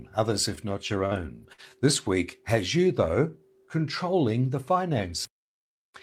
others if not your own. This week has you, though, controlling the finances.